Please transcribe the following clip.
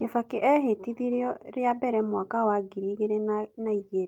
Kibaki ehĩtithirio rĩa mbere mwaka wa ngiri igĩrĩ na igĩrĩ.